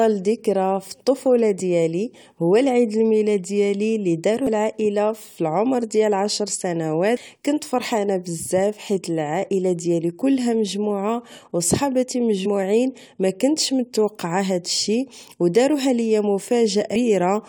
ذكرى فالطفولة ديالي هو العيد الميلاد ديالي لي داروه العائلة فالعمر ديال عشر سنوات كنت فرحانة بزاف حيت العائلة ديالي كلها مجموعة أو صحباتي مجموعين مكنتش متوقعة هادشي أو داروها ليا مفاجأة كبيرة